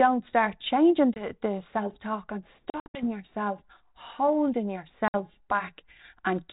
don't start changing the, the self talk and stopping yourself, holding yourself back, and